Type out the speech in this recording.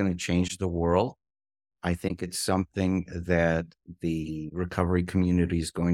going to change the world. I think it's something that the recovery community is going